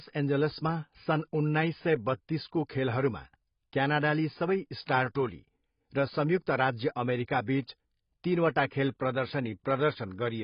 एन्जलसमा सन् उन्नाइस सय बत्तिसको खेलहरूमा क्यानाडाली सबै स्टार टोली र संयुक्त राज्य अमेरिकाबिच तिनवटा खेल प्रदर्शनी प्रदर्शन गरिएको